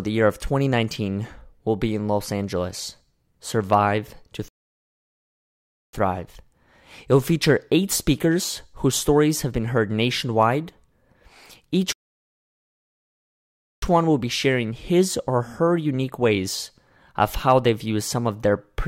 the year of 2019 will be in Los Angeles Survive to Thrive. It will feature eight speakers whose stories have been heard nationwide. Each one will be sharing his or her unique ways of how they've used some of their